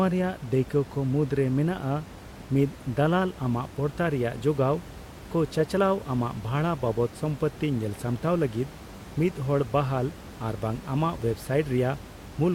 ᱨᱮᱭᱟᱜ ᱫᱟᱹᱭᱠᱟᱹ ᱠᱚ ᱢᱩᱫᱽᱨᱮ ᱢᱮᱱᱟᱜᱼᱟ ᱢᱤᱫ ᱫᱟᱞᱟᱞ ᱟᱢᱟᱜ ᱯᱚᱲᱛᱟ ᱨᱮᱭᱟᱜ ᱡᱚᱜᱟᱣ ᱠᱚ ᱪᱟᱪᱞᱟᱣ, ᱟᱢᱟᱜ ᱵᱷᱟᱲᱟ ᱵᱟᱵᱚᱛ ᱥᱚᱢᱯᱚᱛᱛᱤ ᱧᱮᱞᱥᱟᱢᱴᱟᱣ ᱞᱟᱹᱜᱤᱫ ᱢᱤᱫ ᱦᱚᱲ ᱵᱟᱦᱟᱞ ᱟᱨᱵᱟᱝ ᱟᱢᱟᱜ ᱳᱭᱮᱵᱽᱥᱟᱭᱤᱴ ᱨᱮᱭᱟᱜ